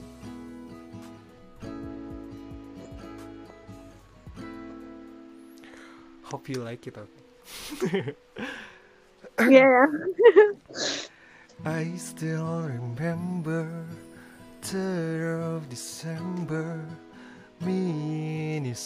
you like it. yeah. I still remember 3rd of December Me in his